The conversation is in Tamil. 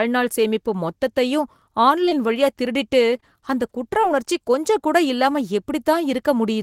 வாழ்நாள் சேமிப்பு மொத்தத்தையும் ஆன்லைன் வழியா திருடிட்டு, அந்த குற்ற உணர்ச்சி கொஞ்சம் கூட இல்லாம எப்படித்தான் இருக்க முடியுதோ.